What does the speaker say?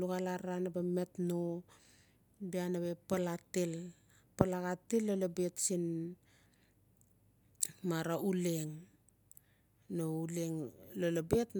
luxal arara na baa met no bia nave pal atil pal axa til lolobet sin marang uleng no uleng lolobet